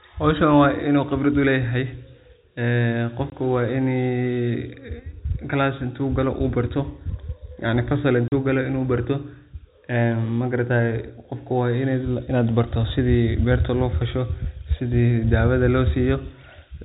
Howshan wainu qibrad uleyahay, qofka wa inii class intugalo uu barto yacni fasal intu galo ii uu barto magaratayee qofka wa inuu barto sidii berta lofasho, sidii dawada losiyo,